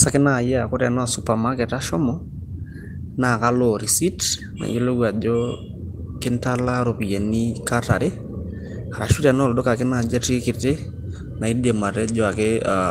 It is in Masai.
ake naaji aku tenaa osupamaket ashomo nakalo we receipt nayielou ajo kintalaa iropiyiani kata are arashu tenaa olduka ake naaji atii kiti laidim atejo ake